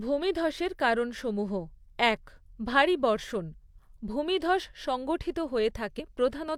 ভূমিধসের কারণসমূহ এক, ভারী বর্ষণ; ভূমিধস সংঘঠিত হয়ে থাকে প্রধানত